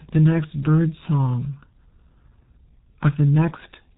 the next bird song of the next